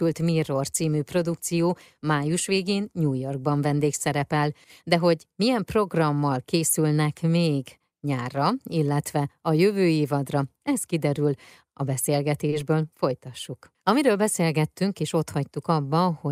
Mirror című produkció május végén New Yorkban vendégszerepel, de hogy milyen programmal készülnek még? nyárra, illetve a jövő évadra. Ez kiderül a beszélgetésből folytassuk. Amiről beszélgettünk, és ott hagytuk abba,